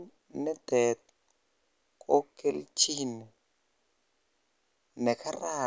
nitet ko kelchin nekararan